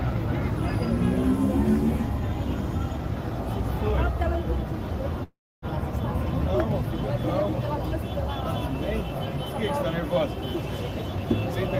Tudo bem? que você tá nervosa? Senta